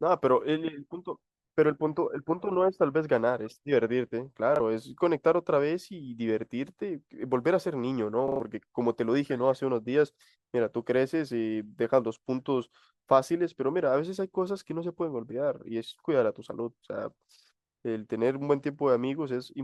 Nada, pero el, el punto, pero el punto, el punto no es tal vez ganar, es divertirte, claro, es conectar otra vez y divertirte, eh, volver a ser niño, ¿no? Porque como te lo dije, ¿no? Hace unos días, mira, tú creces y dejas los puntos fáciles, pero mira, a veces hay cosas que no se pueden olvidar y es cuidar a tu salud, o sea, el tener un buen tiempo de amigos es